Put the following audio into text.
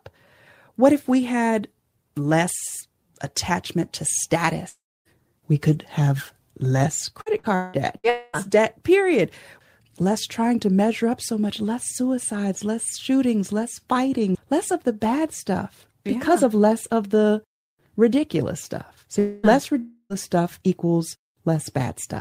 What if we had less attachment to status? We could have less credit card debt, yeah. less debt, period. Less trying to measure up so much, less suicides, less shootings, less fighting, less of the bad stuff because yeah. of less of the ridiculous stuff. So less ridiculous stuff equals less bad stuff.